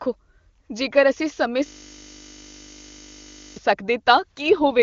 ਜੇਕਰ ਅਸੀਂ ਸਮੇਂ ਸਕਦੇ ਤਾਂ ਕੀ ਹੋਵੇਗਾ?